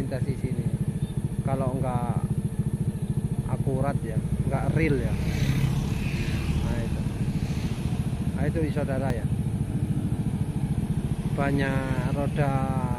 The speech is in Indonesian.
melintas di sini kalau nggak akurat ya nggak real ya nah itu nah itu saudara ya banyak roda